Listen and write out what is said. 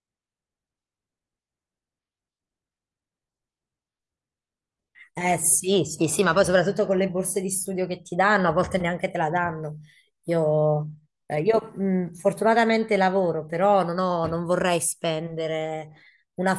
Eh sì, sì, sì, ma poi soprattutto con le borse di studio che ti danno, a volte neanche te la danno. Io, eh, io, mh, fortunatamente lavoro, però non ho- non vorrei spendere una